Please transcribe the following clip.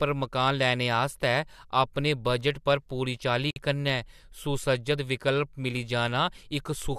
पर मकान लैने आस्तै अपने बजटै च पूरी चाल्ली कन्नै सुसज्जत विकल्प मिली जाना इक